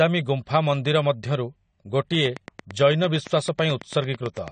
ଗୁମ୍ଫା ମନ୍ଦିର ମଧ୍ୟରୁ ଗୋଟିଏ ଜୈନ ବିଶ୍ୱାସ ପାଇଁ ଉତ୍ସର୍ଗୀକୃତ ।